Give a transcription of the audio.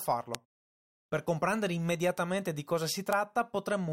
farlo. Per comprendere immediatamente di cosa si tratta potremmo